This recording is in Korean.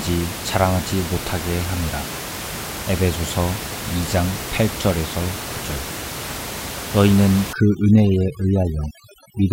자랑하지 못하게 함이라. 에베소서 2장 8절에서 9절. 너희는 그 은혜에 의하여